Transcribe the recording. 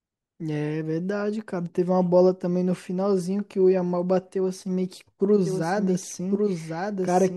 É verdade, cara. Teve uma bola também no finalzinho que o Yamal bateu assim meio que cruzada assim. Cara,